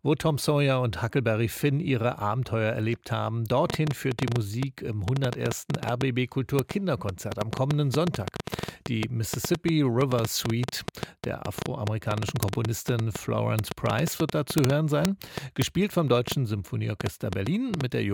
wo Tom Sawyer und Huckleberry Finn ihre Abenteuer erlebt haben. Dorthin führt die Musik im 101. RBB Kultur Kinderkonzert am kommenden Sonntag. Die Mississippi River Suite der afroamerikanischen Komponistin Florence Price wird da zu hören sein, gespielt vom Deutschen Symphonieorchester Berlin mit der